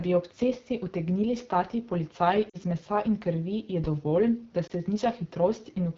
bi ob cesti utegnili stati policaji iz mesa in krvi, je dovolj, da se zniža hitrost in